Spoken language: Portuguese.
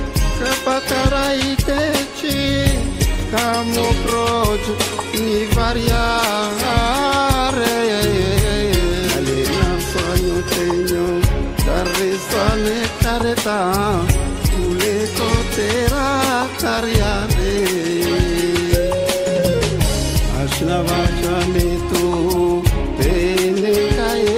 yangu ni variare alinafanya tenyo daresane kareta uletotera kariare ashnavachamitu te